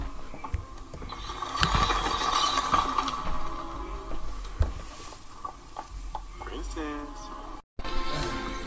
Princess.